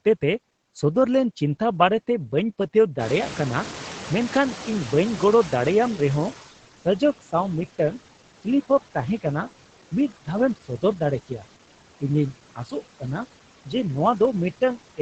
ᱦᱚᱛᱮᱛᱮ ᱥᱚᱫᱚᱨ ᱞᱮᱱ ᱪᱤᱱᱛᱟᱹ ᱵᱟᱨᱮᱛᱮ ᱵᱟᱹᱧ ᱯᱟᱹᱛᱭᱟᱹᱣ ᱫᱟᱲᱮᱭᱟᱜ ᱠᱟᱱᱟ, ᱢᱮᱱᱠᱷᱟᱱ ᱤᱧ ᱵᱟᱹᱧ ᱜᱚᱲᱚ ᱫᱟᱲᱮᱭᱟᱢ ᱨᱮᱦᱚᱸ ᱥᱟᱡᱟᱜ ᱥᱟᱶ ᱢᱤᱫᱴᱟᱝ ᱥᱞᱤᱯᱼᱟᱯ ᱛᱟᱦᱮᱸ ᱠᱟᱱᱟ ᱢᱤᱫ ᱫᱷᱟᱣᱮᱢ ᱥᱚᱫᱚᱨ ᱫᱟᱲᱮ ᱠᱮᱭᱟ ᱾ ᱤᱧᱤᱧ ᱟᱸᱥᱚᱜ ᱠᱟᱱᱟ ᱡᱮ ᱱᱚᱶᱟ ᱫᱚ ᱢᱤᱫᱴᱟᱝ